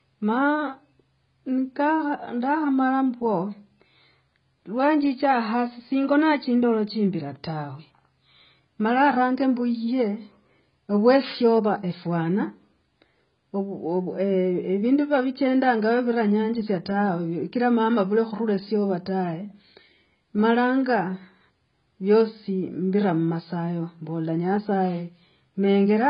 ma nikakha, ndakhamala mbwo mwenjicha hasi singona chindolo chimbira tawe mala range mbuye vwe esyova sifwana, evidu viva vichenda viranyanjisia tawe kira mama vule khurula esyova tave malanga vyosi mbira mumasaye, mbola nyasaye mengeraa